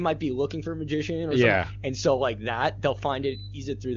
might be looking for a magician or yeah. Something. And so like that, they'll find it, ease it through